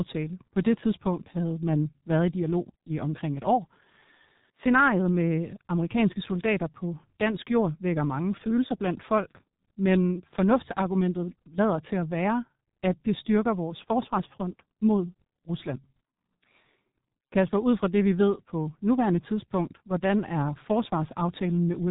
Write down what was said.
På det tidspunkt havde man været i dialog i omkring et år. Scenariet med amerikanske soldater på dansk jord vækker mange følelser blandt folk, men fornuftsargumentet lader til at være, at det styrker vores forsvarsfront mod Rusland. Kasper, ud fra det vi ved på nuværende tidspunkt, hvordan er forsvarsaftalen med